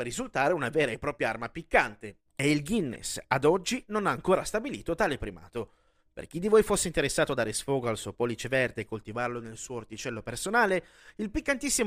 risultare una vera e propria arma piccante, e il Guinness ad oggi non ha ancora stabilito tale primato. Per chi di voi fosse interessato a dare sfogo al suo pollice verde e coltivarlo nel suo orticello personale, il piccantissimo